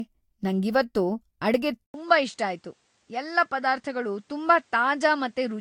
ನಂಗಿವತ್ತು ಅಡ್ಗೆ ತುಂಬಾ ಇಷ್ಟ ಆಯ್ತು. ಎಲ್ಲ ಪದಾರ್ಥಗಳೂ ತುಂಬಾ ತಾಜಾ ಮತ್ತೆ